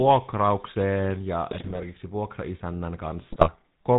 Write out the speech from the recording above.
vuokraukseen ja esimerkiksi vuokraisännän kanssa